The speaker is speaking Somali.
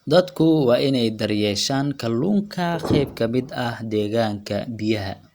Dadku waa inay daryeeshaan kalluunka qayb ka mid ah deegaanka biyaha.